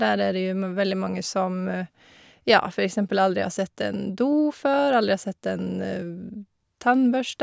der er det jo me veldig mange som, ja, for eksempel aldri har sett en do før, aldri har sett en tannbørste.